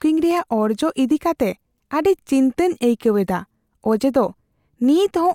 ᱨᱮᱭᱟᱜ ᱚᱨᱡᱚ ᱤᱫᱤ ᱠᱟᱛᱮ ᱟᱹᱰᱤ ᱪᱤᱱᱛᱟᱹᱧ ᱟᱹᱭᱠᱟᱹᱣ ᱮᱫᱟ ᱚᱡᱮ ᱫᱚ ᱱᱤᱛ ᱦᱚᱸ